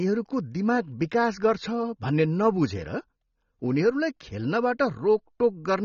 नानीहरूको दिमाग विकास गर्छ भन्ने नबुझेर उनीहरूलाई खेल्नबाट रोकटोक गर्ने